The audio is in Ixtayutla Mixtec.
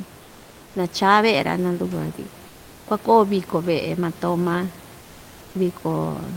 nachaa veꞌe‑ra nanduku‑ra tyi kua‑koo viko veꞌe matoma viko